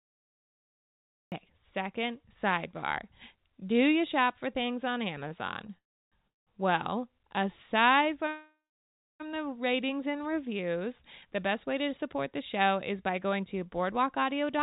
Okay, second sidebar. Do you shop for things on Amazon? Well, Aside from the ratings and reviews, the best way to support the show is by going to boardwalkaudio.com